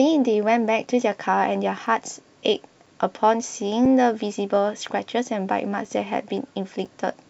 they went back to their car and their hearts ached upon seeing the visible scratches and bite marks that had been inflicted